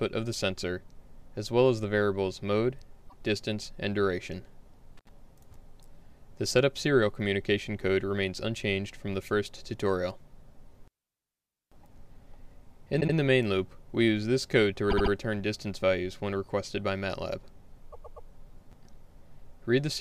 of the sensor, as well as the variables mode, distance, and duration. The setup serial communication code remains unchanged from the first tutorial. In the main loop, we use this code to return distance values when requested by MATLAB. Read the